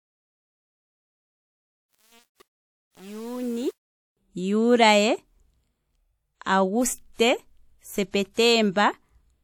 apilili, mei, juni, juli, aguste, sepetemba,